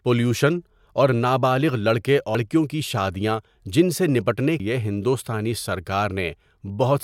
pollution اور نابالغ لڑکے اور لڑکیوں کی شادیاں جن سے نپٹنے لئے ہندوستانی سرکار نے بہت